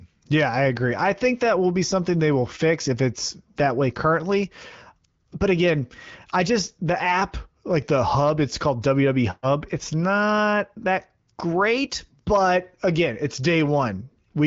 Yeah, I agree. I think that will be something they will fix if it's that way currently. But again, I just the app like the hub. It's called WWE Hub. It's not that great, but again, it's day one. We